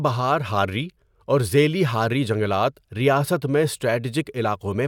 بہار حارّی اور ذیلی حارّی جنگلات ریاست میں اسٹریٹجک علاقوں میں